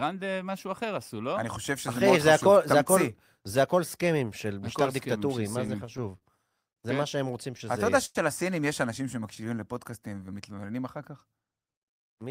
אה, משהו אחר עשו, לא? אני חושב שזה אחרי, מאוד זה חשוב, הכל, זה הכל, תמציא. זה הכל סכמים של משטר דיקטטורי, מה זה חשוב? זה כן. מה שהם רוצים שזה יהיה. אתה יודע שלסינים יש אנשים שמקשיבים לפודקאסטים ומתלוננים אחר כך? מי